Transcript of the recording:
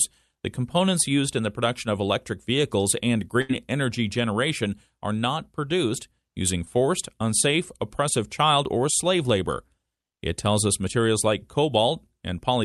the components used in the production of electric vehicles and green energy generation are not produced using forced, unsafe, oppressive child or slave labor. It tells us materials like cobalt and